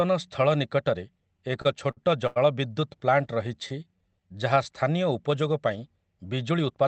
ସ୍ଥଳ ନିକଟରେ ଏକ ଛୋଟ ଜଳବିଦ୍ୟୁତ ପ୍ଳାଣ୍ଟ ରହିଛି ଯାହା ସ୍ଥାନୀୟ ଉପଯୋଗ ପାଇଁ ବିଜୁଳି ଉତ୍ପାଦନ